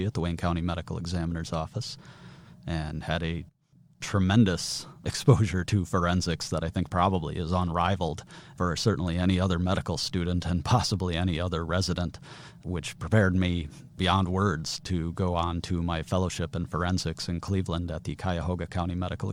at the Wayne County Medical Examiner's Office and had a tremendous exposure to forensics that I think probably is unrivaled for certainly any other medical student and possibly any other resident, which prepared me beyond words to go on to my fellowship in forensics in Cleveland at the Cuyahoga County Medical